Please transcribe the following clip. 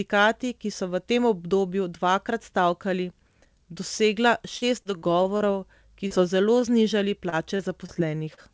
sindikati, ki so v tem obdobju dvakrat stavkali, dosegla šest dogovorov, ki so zelo znižali plače zaposlenih.